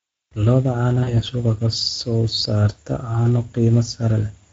Lo'da caanaha ayaa suuqa ka soo saarta caano qiimo sare leh.